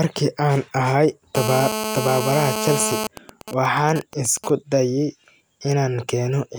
"Markii aan ahaa tababaraha Chelsea, waxaan isku dayay inaan keeno